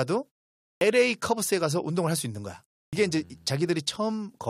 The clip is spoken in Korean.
가도 LA 커브스에 가서 운동을 할 수 있는 거야. 이게 이제 자기들이 처음